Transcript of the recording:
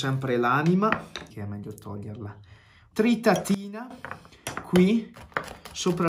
sempre l'anima, che è meglio toglierla. Tritatina qui sopra